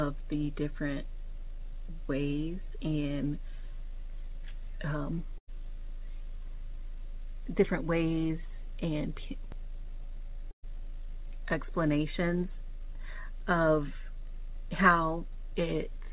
of the different ways and um, different ways and explanations of how it